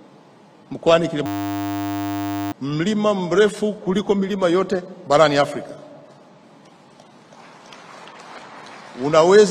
mkoani Kilimanjaro, mlima mrefu kuliko milima yote barani Afrika. Unaweza